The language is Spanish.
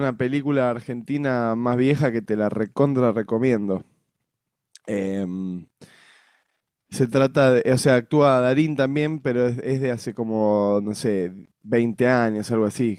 una película argentina más vieja que te la recontra recomiendo. Em, Se trata de, o sea, actúa Darín también, pero es, es de hace como, no sé, 20 años, algo así,